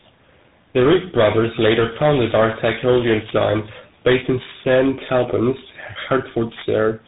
The Ripp brothers later founded R-Tec Auto Design, based in Saint Albans, Hertfordshire.